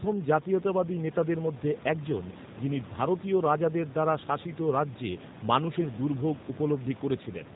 জাতীয়তাবাদী নেতাদের মধ্যে একজন যিনি ভারতীয় রাজাদের দ্বারা শাসিত রাজ্যে মানুষের দুর্ভোগ উপলব্ধি করেছিলেন।